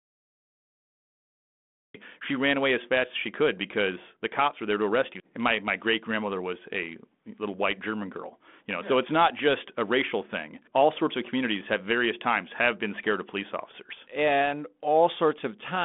She ran away as fast as she could because the cops were there to arrest you. And my, my great grandmother was a little white German girl. You know, so it's not just a racial thing. All sorts of communities have various times have been scared of police officers. And all sorts of